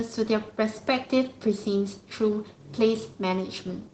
to their respective precincts through place management